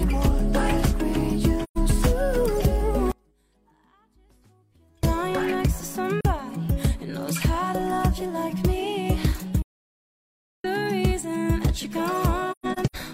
love you like me good reason that you gone.